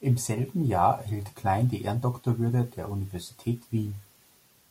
Im selben Jahr erhielt Klein die Ehrendoktorwürde der Universität Wien.